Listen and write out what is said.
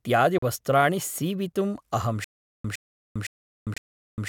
इत्यादिवस्त्राणि सीवितुं अहं